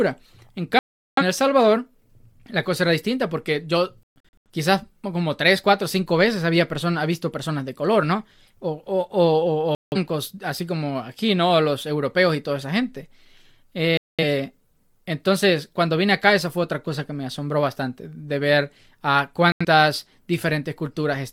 En cambio, El Salvador, la cosa era distinta porque yo quizás como tres, cuatro, cinco veces había persona, ha visto personas de color, ¿no? o, blancos, así como aquí, ¿no? Los europeos y toda esa gente. Eh, entonces, cuando vine acá, esa fue otra cosa que me asombró bastante, de ver a cuántas diferentes culturas